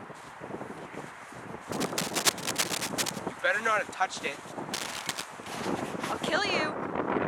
You better not have touched it. I'll kill you.